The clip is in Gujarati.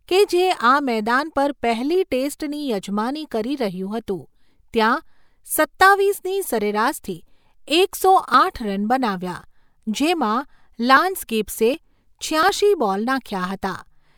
કે જે આ મેદાન પર પહેલી ટેસ્ટની યજમાની કરી રહ્યું હતું, ત્યાં સત્તાવીસની સરેરાશથી એકસો આઠ રન બનાવ્યા, જેમાં લાન્સ ગિબ્સે છ્યાશી બોલ નાખ્યા હતા,